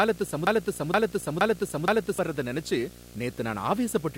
காலத்து சமுதாயத்துல வர்றத நனைச்சு நேத்து நான் ஆவேசப்பட்டுட்டேன்.